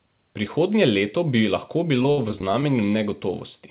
Prihodnje leto bi lahko bilo v znamenju negotovosti.